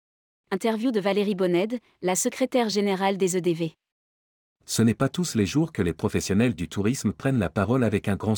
Interview de Valérie Bonnède, la secrétaire générale des EDV. Ce n'est pas tous les jours que les professionnels du tourisme prennent la parole avec un grand